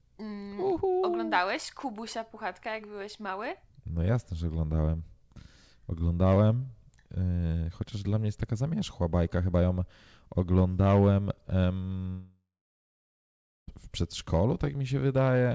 Mm, oglądałeś Kubusia Puchatka, jak byłeś mały? No jasne, że oglądałem. Oglądałem, yy, chociaż dla mnie jest taka zamierzchła bajka, chyba ją oglądałem w przedszkolu, tak mi się wydaje